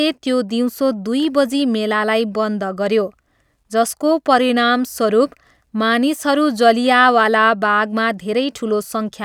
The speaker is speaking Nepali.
त्यो दिउँसो दुई बजी मेलालाई बन्द गऱ्यो, जसको परिणामस्वरूप मानिसहरू जलियावाला बागमा धेरै ठुलो सङ्ख्यामा